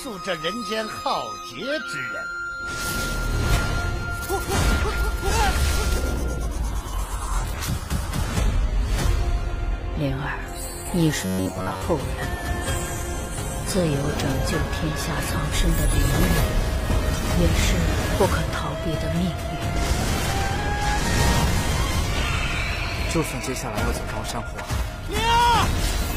束这人间浩劫之人。灵儿，你是女娲后人，自有拯救天下苍生的灵力，也是不可逃避的命运。就算接下来我走高山火海，我